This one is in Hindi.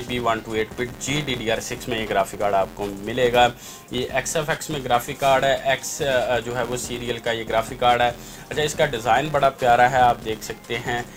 B one two eight bit G D D R six में ये ग्राफिक कार्ड आपको मिलेगा ये एक्स एफ एक्स में ग्राफिक कार्ड है एक्स जो है वो सीरियल का ये ग्राफिक कार्ड है अच्छा इसका डिज़ाइन बड़ा प्यारा है आप देख सकते हैं